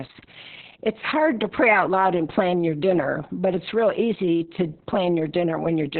this. It's hard to pray out loud and plan your dinner, but it's real easy to plan your dinner when you're